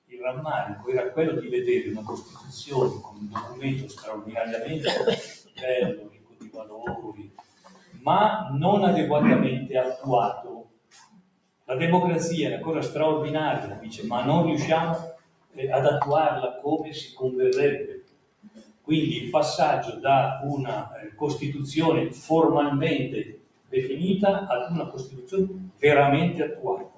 il rammarico era quello di vedere una Costituzione con un documento straordinariamente bello, ricco di valori, ma non adeguatamente attuato. La democrazia è una cosa straordinaria, dice, ma non riusciamo eh, ad attuarla come si converrebbe. Quindi il passaggio da una eh, Costituzione formalmente definita ad una Costituzione veramente attuata.